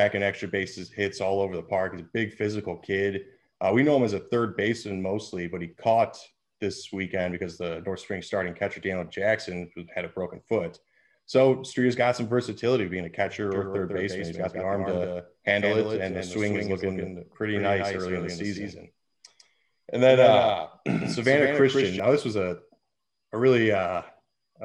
extra bases, hits all over the park. He's a big physical kid. Uh, we know him as a third baseman mostly, but he caught this weekend because the North Spring starting catcher Daniel Jackson had a broken foot. So Streeter's got some versatility being a catcher or third baseman. He's got the arm to handle it, and the swing is looking pretty nice early in the season. And then uh, Savannah Christian. Now this was a a really uh, I